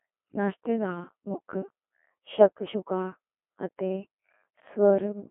ناشتہ دا مکھ، شک شوکا اتے شاورما